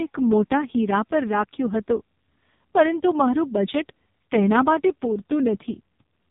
એક મોટા હીરા પર રાખ્યું હતું, પરંતુ મારું બજેટ તેના માટે પૂરતું નથી.